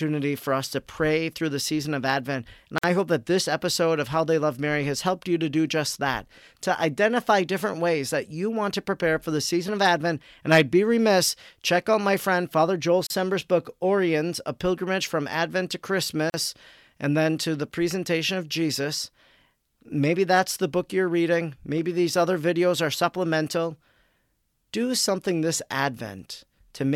opportunity for us to pray through the season of Advent. And I hope that this episode of How They Love Mary has helped you to do just that, to identify different ways that you want to prepare for the season of Advent. And I'd be remiss, check out my friend Father Joel Sember's book, Oriens A Pilgrimage from Advent to Christmas, and then to the presentation of Jesus. Maybe that's the book you're reading. Maybe these other videos are supplemental. Do something this Advent to